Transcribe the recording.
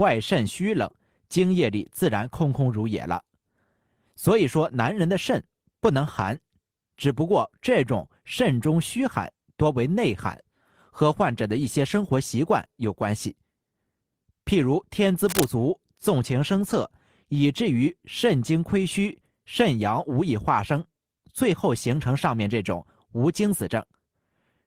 外肾虚冷，精液里自然空空如也了。所以说，男人的肾不能寒。只不过这种肾中虚寒多为内寒，和患者的一些生活习惯有关系。譬如天资不足，纵情生色，以至于肾精亏虚，肾阳无以化生。最后形成上面这种无精子症，